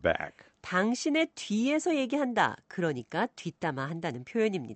back. 당신의 뒤에서 얘기한다. 그러니까 뒷담화한다는 표현입니다.